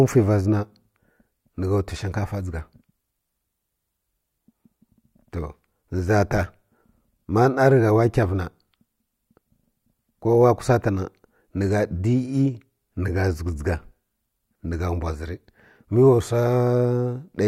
fwi va zi na ni gha tsi shukafa dʒiga to ni ʒa ta ma narə gha wa kəvə na ko wa kusa ta na ni gha di iyi ni gha zigə dʒiga nə gha mbwaziri mə wa wsa ɗayi